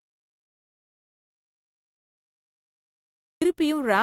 திருப்பியும்